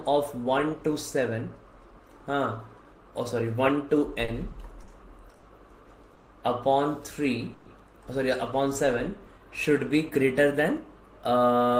of 1 to 7 huh? oh sorry 1 to n upon 3 oh, sorry upon 7 should be greater than uh,